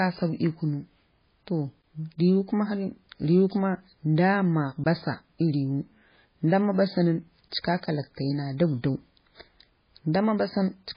kasau riiwu kume nda ma bassa ii riiwu ntama bassa nən ci